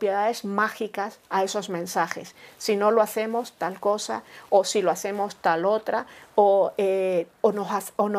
propiedades mágicas a esos mensajes. Si no lo hacemos tal cosa, o si lo hacemos tal otra, o, eh, nos, nos,